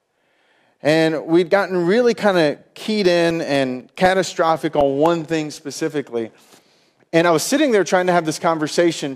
And we'd gotten really kind of keyed in and catastrophic on one thing specifically. And I was sitting there trying to have this conversation,